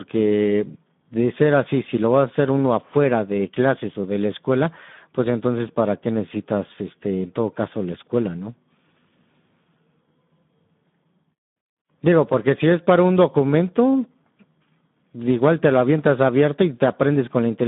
porque de ser así, si lo va a hacer uno afuera de clases o de la escuela, pues entonces para qué necesitas, este, en todo caso, la escuela, ¿no? Digo, porque si es para un documento, igual te la avientas abierta y te aprendes con la